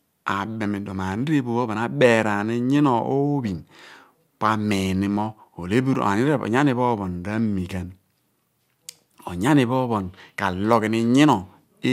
aḅem iduon mo an rephoph pho ophon abeeraan ni yina ophin po amiin ni mo onyani pho ophon ra/mi ghan mo, onyani pho ophon k'alogh ni nyodi